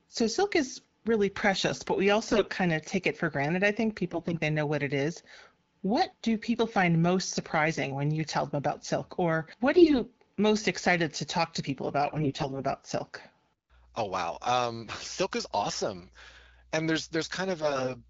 So silk is really precious, but we also kind of take it for granted. I think people think they know what it is. What do people find most surprising when you tell them about silk, or what are you most excited to talk to people about when you tell them about silk? Oh wow, um, silk is awesome, and there's there's kind of a